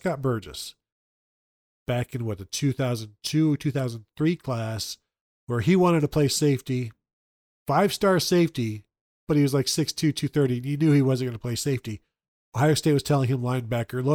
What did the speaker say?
Burgess back in what the 2002 2003 class where he wanted to play safety, five star safety, but he was like 6'2", 230. And he knew he wasn't going to play safety. Ohio State was telling him linebacker.